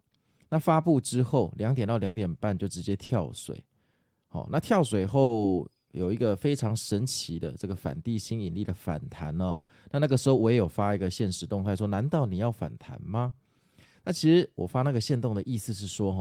那发布之后两点到两点半就直接跳水。好，那跳水后。有一个非常神奇的这个反地心引力的反弹哦。那那个时候我也有发一个现实动态说，难道你要反弹吗？那其实我发那个线动的意思是说，